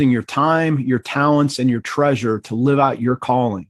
your time, your talents, and your treasure to live out your calling.